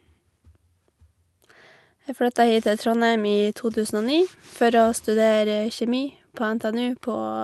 Jeg flytta hit til Trondheim i to tusen og ni for å studere kjemi på NTNU på